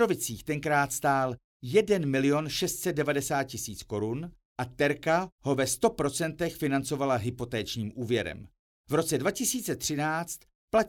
Petrovicích tenkrát stál 1 milion 690 tisíc korun a Terka ho ve 100% financovala hypotéčním úvěrem. V roce 2013 platil